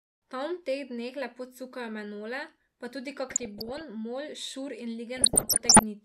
Tam v teh dneh lepo cukajo menole pa tudi kak ribon, mol, šur in ligenj zna potegniti.